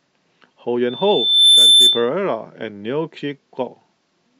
Ho Yuen Hoe Shanti Pereira and Neo Chwee Kok